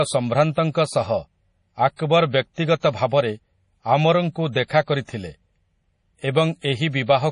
ସମ୍ଭ୍ରାନ୍ତଙ୍କ ସହ, ଆକବର ବ୍ୟକ୍ତିଗତ ଭାବରେ ଆମରଙ୍କୁ ଦେଖା କରିଥିଲେ ଏବଂ ଏହି ବିବାହକୁ